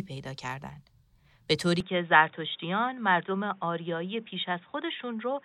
پیدا کردند. به طوری که زرتشتیان مردم آریایی پیش از خودشون رو